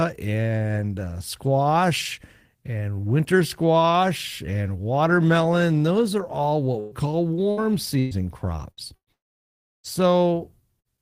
and uh, squash and winter squash and watermelon. Those are all what we call warm season crops. So,